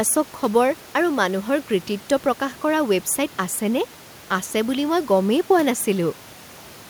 ইতিবাচক খবৰ আৰু মানুহৰ কৃতিত্ব প্ৰকাশ কৰা ৱেবছাইট আছেনে? আছে বুলি মই গমেই পোৱা নাছিলো।